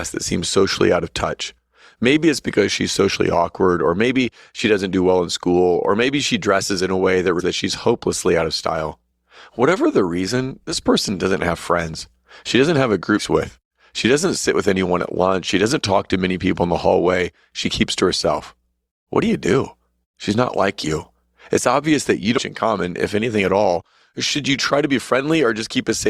that seems socially out of touch. Maybe it's because she's socially awkward, or maybe she doesn't do well in school, or maybe she dresses in a way that that she's hopelessly out of style. Whatever the reason, this person doesn't have friends. She doesn't have a group with. She doesn't sit with anyone at lunch. She doesn't talk to many people in the hallway. She keeps to herself. What do you do? She's not like you. It's obvious that you don't much in common, if anything at all. Should you try to be friendly or just keep a